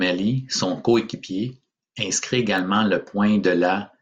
Giacomelli, son coéquipier, inscrit également le point de la